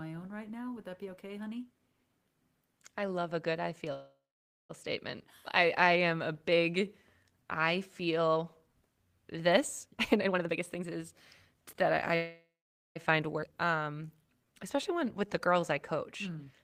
my own right now. Would that be okay, honey? I love a good I feel statement. I, I am a big I feel this. And, and one of the biggest things is that I find working, um, especially when with the girls I coach. Mm.